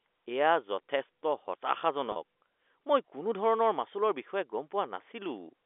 এয়া যথেষ্ট হতাশাজনক। মই কোনোধৰণৰ মাচুলৰ বিষয়ে গম পোৱা নাছিলোঁ।